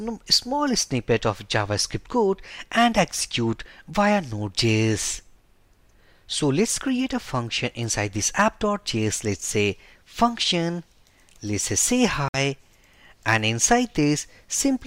small snippet of JavaScript code and execute via Node.js. So let's create a function inside this app.js let's say function, let's say, say hi and inside this simply